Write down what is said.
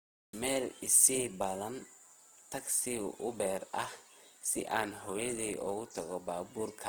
meel ii sii ballan tagsi uber ah si aan hooyaday ugu tago baabuur